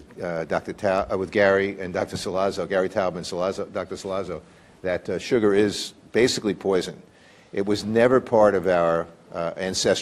uh, Dr. Ta uh, with Gary and Dr. Salazzo, Gary Taub and Salazzo, Dr. Salazzo, that uh, sugar is basically poison. It was never part of our uh, ancestral